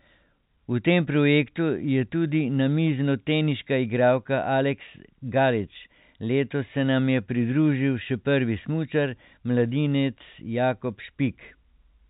V tem projektu je tudi namiznoteniška igralka Aleks Galič, letos se nam je pridružil še prvi smučar, mladinec Jakob Špik.